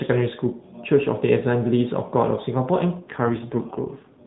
Secondary School Church of The Assemblies of God of Singapore and Carisbrooke Grove